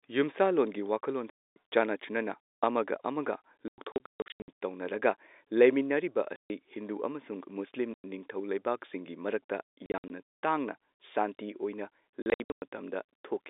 ꯌꯨꯝꯁꯥꯂꯣꯟꯒꯤ ꯋꯥꯈꯜꯂꯣꯟꯁꯤꯡ ꯆꯥꯟꯅ ꯆꯨꯟꯅꯅ ꯑꯃꯒ ꯑꯃꯒ ꯂꯧꯊꯣꯛ ꯂꯧꯁꯤꯟ ꯇꯧꯅꯔꯒ ꯂꯩꯃꯤꯟꯅꯔꯤꯕ ꯑꯁꯤ ꯍꯤꯟꯗꯨ ꯑꯃꯁꯨꯡ ꯃꯨꯁꯂꯤꯝ ꯅꯤꯡꯊꯧ ꯂꯩꯕꯥꯛꯁꯤꯡꯒꯤ ꯃꯔꯛꯇ ꯌꯥꯝꯅ ꯇꯥꯡꯅ ꯁꯥꯟꯇꯤ ꯑꯣꯏꯅ ꯂꯩꯕ ꯃꯇꯝꯗ ꯊꯣꯛꯈꯤꯕ